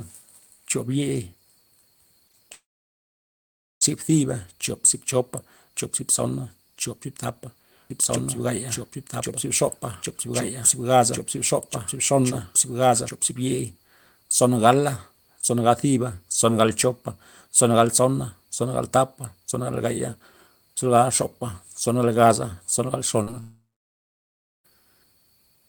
choop yei tzii tziba choop tzii chopa choop tzii tsona choop tzii thapa choop tzii gaya choop tzii xopa choop tzii gaza choop tzii xona choop tzii yei tson gala tson gal nzo ziba tson gal nzo chopa tson gal nzo tsona tson gal nzo thapa tson gal nzo gaya tson gal nzo xopa tson gal nzo gaza tson gal nzo xona